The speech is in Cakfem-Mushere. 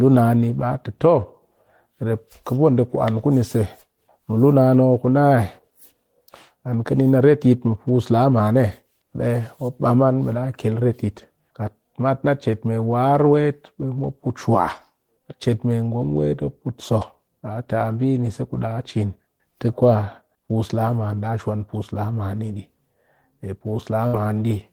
luu naan ɓe a te to rep kobo nde ku an kuni se, mɨ luu naan oo ku naa ee an kɨ nin a retyit mɨ puus laa man eey, mat na chet mee warar weet mop puut shwa chet cin be na a luu naan kat me bi ko mop a ku me bi cin yi lu naan ni ba ti to rep kobo ku an kuni mɨ luu naan ku na an ki nin retyit mɨ la man mat na chet me waar mop shuwa, chet me ngowm mop puut so pus la man